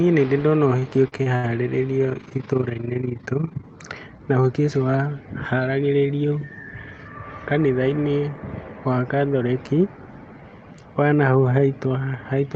niĩ nĩndĩ ndona ũhiki ũkĩharĩrĩrio itũra-inĩ ritũ, na ũhiki ũcio waharagĩrĩrio kanitha-inĩ wa gathoreki, wa na hau haitũ, haitũ